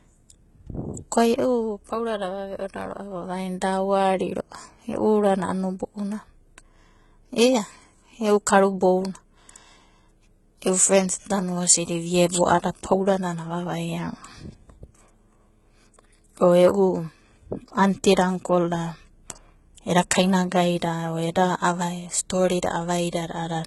Ko ani e'u paurada ava ve'o ro'ava vavaina a wari ro'ava e'u urana a'ana nobo'ona. Ea e'u karubou na e'u frensda osidi viebo a'ada uranana avavaia ro'ava o 'eu antida ankolda eda kainagaida eda avia storida avaidada vaidada a'adada